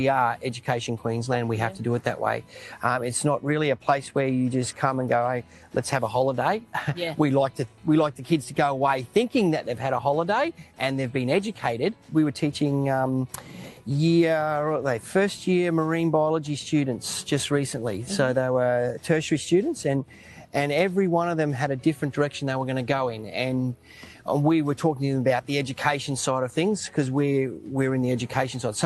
are Education Queensland, we have to do it that way. Um, it's not really a place where you just come and go, hey, let's have a holiday. Yeah. we like to we like the kids to go away thinking that they've had a holiday and they've been educated. We were teaching um, year, they first year marine biology students just recently. Mm -hmm. So mm-hmm. they were tertiary students and and every one of them had a different direction they were going to go in. And we were talking to them about the education side of things because we're we're in the education side. Some